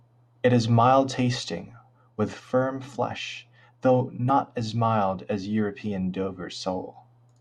It is mild-tasting, with firm flesh, though "not as mild as European Dover sole".